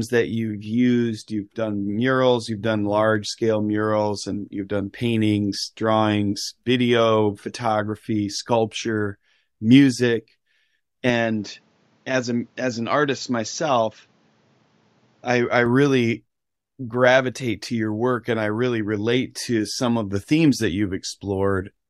that you've used you've done murals you've done large scale murals and you've done paintings drawings video photography sculpture music and as a as an artist myself i i really gravitate to your work and I really relate to some of the themes that you've explored.